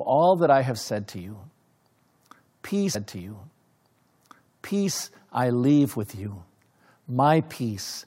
all that I have said to you. Peace I leave with you. My peace